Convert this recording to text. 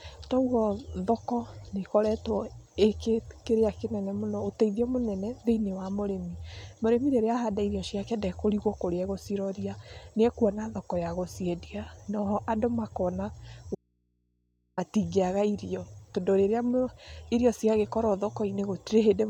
kwoguo thoko ĩkoretwo ĩ ũtethio mũnene thĩinĩ wa mũrĩmi. Mũrĩmi rĩrĩa ahanda irio ciake ndekũrigwo kũrĩa egũciroria, nĩekuona thoko ya gũciendia na oho andũ makona gwa matingĩaga irio tondũ rĩrĩa irio ciagĩkorwo thoko-inĩ gũtirĩ hĩndĩ